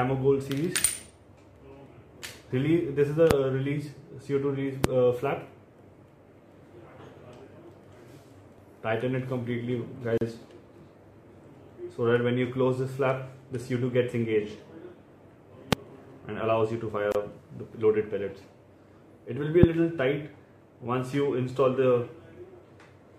Gamma Gold series. Release, this is the uh, release CO2 release uh, flap tighten it completely guys so that when you close this flap the CO2 gets engaged and allows you to fire the loaded pellets it will be a little tight once you install the